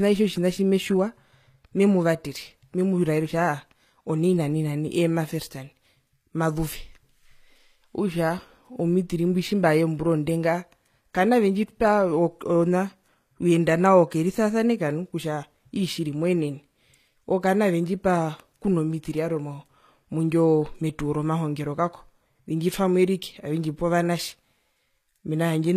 otjina tjo otjina tjimetjiwa memuvatere memuraere kutja nai aa aa onai na nai eemaverstane mazuve, okutja oumitiri mbwi tjimbaya ombura ondenga kana vendjipa oona uyenda nao okerisasaneka nu kutja ii tjiri moenene owo kana vendjipa kuno mitiri yarwe mo mwindjo metuwo romahongero kako vendjitwamo erike avendjipe ovanatje mena rokutja handje